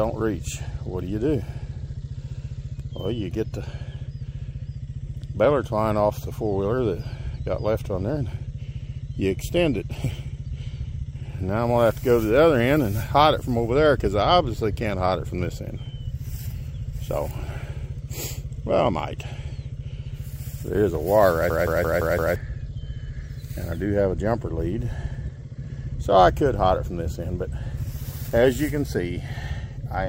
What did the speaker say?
don't reach what do you do well you get the baler twine off the four-wheeler that got left on there and you extend it. Now I'm gonna have to go to the other end and hide it from over there because I obviously can't hide it from this end. So, well I might. There's a wire right And I do have a jumper lead. So I could hide it from this end, but as you can see, I